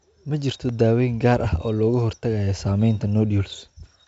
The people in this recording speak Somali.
Ma jirto daaweyn gaar ah oo looga hortagayo sameynta nodules.